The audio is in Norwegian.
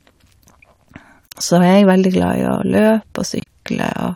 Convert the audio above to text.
Og så er jeg veldig glad i å løpe og sykle, og...